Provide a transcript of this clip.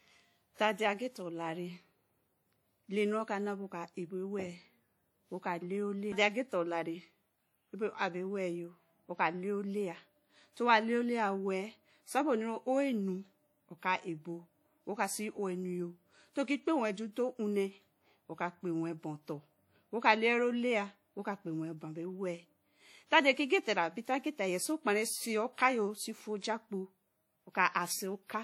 Nte ādē-ageta olai, lanu roka anah be uka ɛlbowel we ka lai-olai. To wa lai olai wel sabē urɛnu oka ɛbo we ka si urnu yō nteke gbeweh juū nte-uni uka kpewe ba-otor woka laiolai wo ka kpewel ben bo ɛwel. Nte-ke gater lari sa okpara sii oka-oh si foō ojakū-oh, oka ae si oka